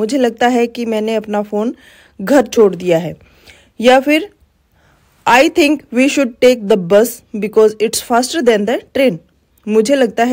मुझे लगता है कि मैंने अपना फ़ोन घर छोड़ दिया है या फिर I think we should take the bus because it's faster than the train मुझे लगता